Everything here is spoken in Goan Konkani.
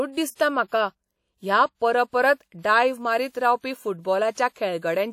दिसता म्हाका ह्या परपरत डायव मारीत रावपी फुटबॉलाच्या खेळगड्यांची.